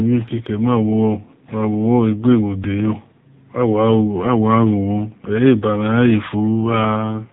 mhie keke ma bho loma gha lor egbe wo deya awo gha ghon-ghon ebe na yale fo